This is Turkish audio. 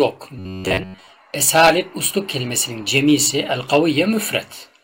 Yok. Neden? Esalib usluk kelimesinin cemisi el kaviye müfret.